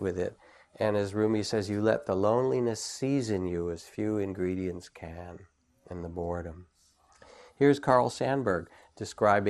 with it. And as Rumi says, you let the loneliness season you as few ingredients can, and the boredom. Here's Carl Sandburg describing